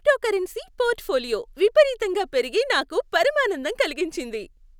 Cryptocurrency portfolio విపరీతంగా పెరిగి నాకు పరమానందం కలిగించింది.